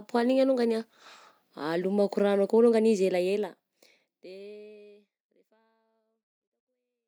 lapoaly igny alongany ah, lomako ragno akao longany izy elaela, de rehefa hitako